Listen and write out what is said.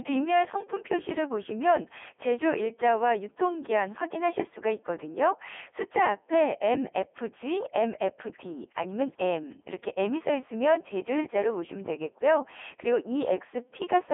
뒷면 성분 표시를 보시면 제조 일자와 유통기한 확인하실 수가 있거든요. 숫자 앞에 MFG, MFD 아니면 M 이렇게 M이 써 있으면 제조 일자로 보시면 되겠고요. 그리고 EXP가 써